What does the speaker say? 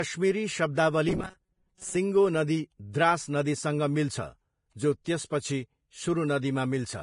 कश्मीरी शब्दावलीमा, सिङ्गो नदी द्रास नदीसँग मिल्छ, जो त्यसपछि सुरु नदीमा मिल्छ।